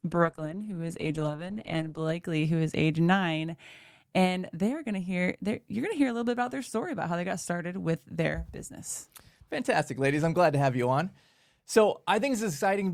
Brooklyn, who is age 11, and Blakely, who is age nine and they're going to hear you're going to hear a little bit about their story about how they got started with their business Fantastic, ladies. I'm glad to have you on. So, I think this is exciting